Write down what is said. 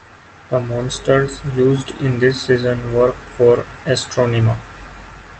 The monsters used in this season work for Astronema.